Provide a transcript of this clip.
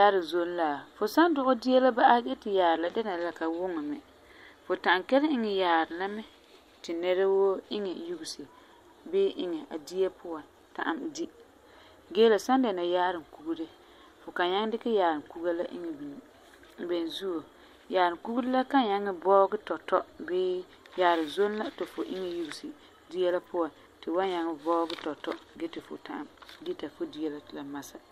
yaarum zom la, fu san dugɛ dia la ba'asɛ gee ti yaarum la ta dɛna la la ka wuŋɛ mɛ, fu ta'am kelum iŋɛ yaarum la mɛ ti nɛra woo iŋɛ yugese bii iŋɛ a dia puan ta'am di. Gee, la san dɛna yaarum kugere fu kan nyaŋɛ dikɛ yaarum kuga la iŋɛ bini. Beni zuo, yaarum kugere la kan nyaŋɛ bɔɔgɛ tɔtɔ bii yaarum zom la ti fu iŋɛ yugese dia la puan ti bu wan nyaŋɛ bɔɛ tɔtɔ ti fu wan nyaŋɛ dita fu dia la ti la masa.